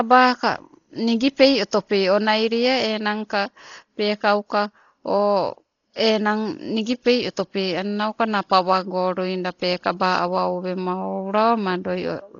ka nigipei etope onai lea enang ka pekauka oh, enang nigi peiotope annanka na, pawago loida pekauka awa owema o olowa madoio,